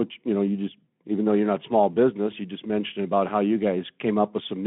which you know, you just even though you're not small business, you just mentioned about how you guys came up with some